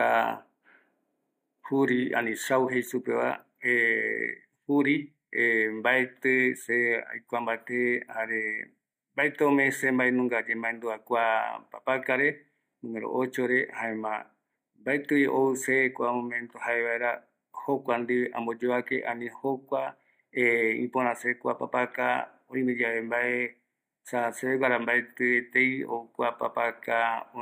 juri ani sau jei supeva juri mbaetï se aikua mbate jare mbaetï ome seve maedunga yemaendua kua papakare, número ochore, jaema mbaetivi ou seve kua momento jaevaera jokua ndive ambo yovake, ani jokua ïpörä seve kua papaka oime yave mbae, esa seve guara mbaetïeti ou kua papaka